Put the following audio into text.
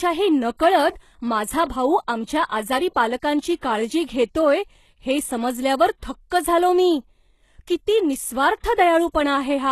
नकळत माझा भाऊ आमच्या आजारी पालकांची काळजी घेतोय हे समजल्यावर थक्क झालो मी. किती निःस्वार्थ दयाळूपणा आहे हा.